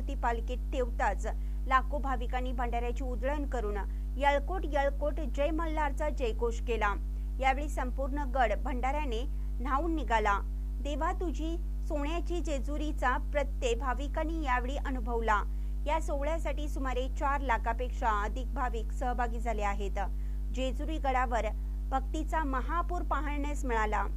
पालखीत ठेवताच लाखो भाविकांनी भंडाऱ्याची उजळण करून यळकोट यळकोट जय मल्हारचा जयघोष केला यावेळी संपूर्ण गड भंडाऱ्याने न्हावून निघाला देवा तुझी सोन्याची जेजुरीचा प्रत्यय भाविकांनी यावेळी अनुभवला या सोहळ्यासाठी सुमारे चार लाखापेक्षा अधिक भाविक सहभागी झाले आहेत जेजुरी गडावर भक्तीचा महापूर पाहण्यास मिळाला